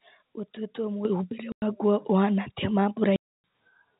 gũtuĩtwo mwĩhũmbĩre wa nguo ũhana atĩa mambura-ini